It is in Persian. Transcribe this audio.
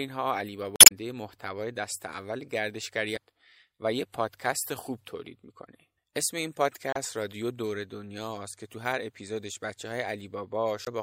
اینها علی بابا کننده محتوای دست اول گردشگری و یه پادکست خوب تولید میکنه. اسم این پادکست رادیو دور دنیاست که تو هر اپیزودش بچه های علی بابا رو با